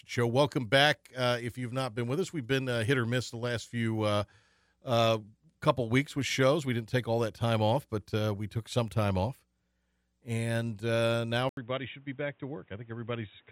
Show. Welcome back. Uh, if you've not been with us, we've been uh, hit or miss the last few uh, couple weeks with shows. We didn't take all that time off, but we took some time off and uh, now everybody should be back to work. I think everybody's